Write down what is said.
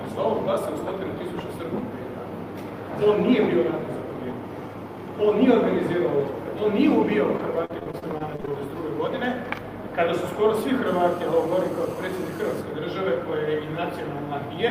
Za glasa u stotinu tisuća Srba. On nije bio ratno on nije organizirao to. on nije ubio Hrvati u muslimane 1992. godine, kada su skoro svi Hrvati, ovo govori kao predsjednik Hrvatske države, koja je i nacionalna i